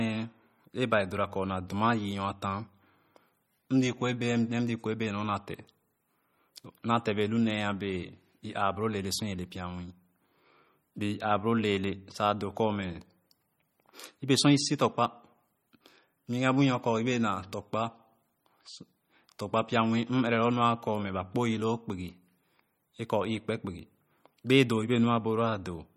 nee e ba dora kor nadum a yiinor a taah m ziì kue bee nee m ziì kue bee nor nate nate bee nor nee a bee ì aaboro leelee sor i bee lepya nwìì bea ì aaboro leelee sa doo kormɛ yebe sor ì so tɔ̃kpa mnyegìa bu nor kor yebe na tɔ̃kpa tɔ̃kpa pya nunì m ɛvɛ logor nu a kor mɛ ba kpo í loo kpugi e kor ì kpe kpugi bee doo yebe nu a borloo a do